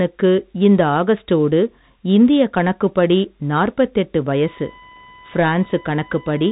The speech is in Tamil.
இந்த ஆகஸ்ட்டோடு இந்தியகணக்குபடி நாற்பதெட்டு வயது பிரான்சு கணக்குப்படி